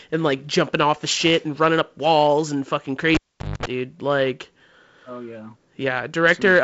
and like jumping off the of shit and running up walls and fucking crazy dude. Like, oh yeah. Yeah, director